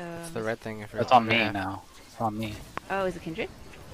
It's the red thing. It's on me now. It's on me. Oh, is it Kindred?